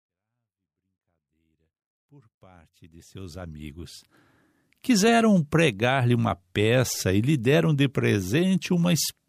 grave brincadeira por parte de seus amigos quiseram pregar-lhe uma peça e lhe deram de presente uma